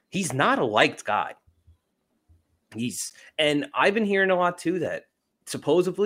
he's not a liked guy. He's and I've been hearing a lot too that supposedly